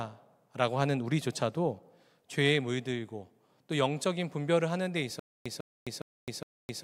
자라고 하는 우리조차도 죄에 물들고 또 영적인 분별을 하는 데 있어서